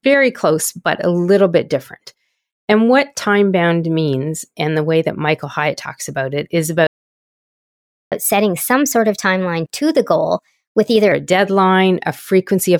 very close, but a little bit different. And what time bound means, and the way that Michael Hyatt talks about it, is about setting some sort of timeline to the goal with either a deadline, a frequency of